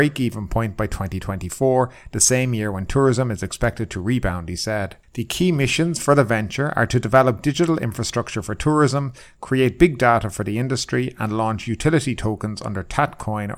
break even point by 2024, the same year when tourism is expected to rebound, he said. The key missions for the venture are to develop digital infrastructure for tourism, create big data for the industry, and launch utility tokens under Tatcoin